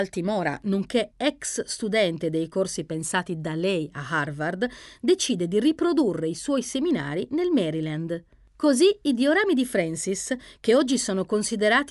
Baltimora, nonché ex studente dei corsi pensati da lei a Harvard, decide di riprodurre i suoi seminari nel Maryland. Così i diorami di Francis, che oggi sono considerati